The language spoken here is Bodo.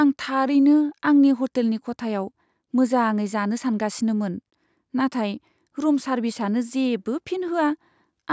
आं थारैनो आंनि हटेलनि खथायाव मोजाङै जानो सानगासिनोमोन, नाथाय रुम सार्भिसआनो जेबो फिन होआ